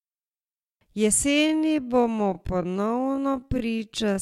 Jeseni bomo ponovno priča